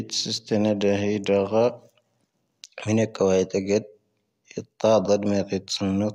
ⵜⵙⴻ ⵙⵜⵉⵏⴰ ⴷⴰⵀⵉ ⴷⴰⴳⴰ, ⵎⵉⵏⴰ ⴽⴰⵡⴰⵉⵜⴰ ⴳⴻⵜ, ⵉⵜⴰ ⴷⴰⴷⴰ ⴷⵎⵉⵔⴻⵜ ⵙⴰⵏ ⵏⵓⵜⵀ